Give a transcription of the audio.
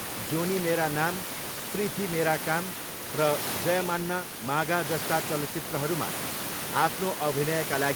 जोनी मेरा नाम प्रीथी मेरा काम र जयम्माना मागा जस्ता चलचित्रहरूमा आफ्नो अभिनयका